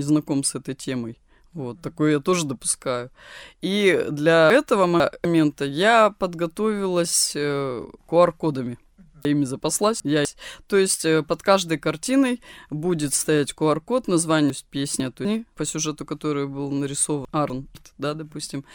знаком с этой темой. Вот, такое я тоже допускаю. И для этого момента я подготовилась QR-кодами. Э, я ими запаслась. То есть э, под каждой картиной будет стоять QR-код, название, то есть песни, по сюжету который был нарисован арт, да, допустим.